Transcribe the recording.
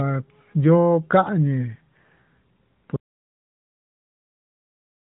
yó kanii